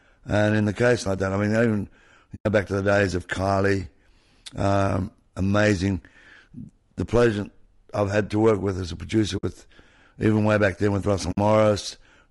And in the case like that, I mean, even, you back to the days of Kylie, um, amazing. The pleasure I've had to work with as a producer with, even way back then with Russell Morris,